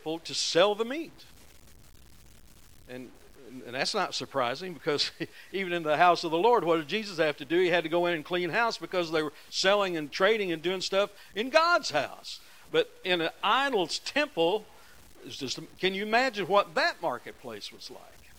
to sell the meat. And, and, and, that's not surprising because even in the house of the Lord, what did Jesus have to do? He had to go in and clean house because they were selling and trading and doing stuff in God's house. But in an idol's temple, just, can you imagine what that marketplace was like?